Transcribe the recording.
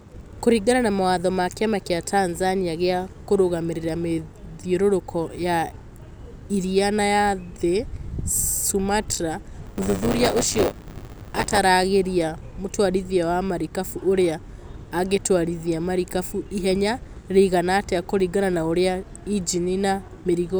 Kũringana na mawatho ma kĩama kĩa Tanzania gĩa kũrũgamĩrĩra mĩthiũrũrũko ya iria na ya thĩ (Sumatra), muthuthuria ũcio ataragĩria mũtwarithia wa marikabu ũrĩa angĩtwarithia marikabu ihenya rĩigna atĩa kũringana na ũrĩa injini na mĩrigo